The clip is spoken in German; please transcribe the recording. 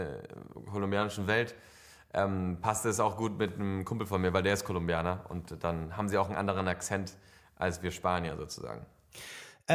äh, kolumbianischen Welt, ähm, passte es auch gut mit einem Kumpel von mir, weil der ist Kolumbianer. Und dann haben sie auch einen anderen Akzent als wir Spanier sozusagen.